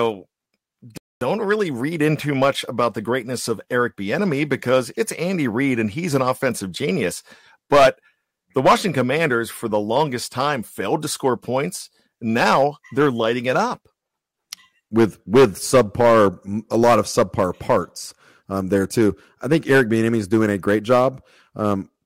know don't really read in too much about the greatness of Eric Bieniemy because it's Andy Reid and he's an offensive genius, but the Washington Commanders for the longest time failed to score points. Now they're lighting it up with with subpar a lot of subpar parts um, there too. I think Eric Bieniemy is doing a great job. Um,